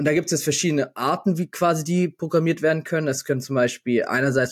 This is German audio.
da gibt es jetzt verschiedene Arten, wie quasi die programmiert werden können. Es können zum Beispiel einerseits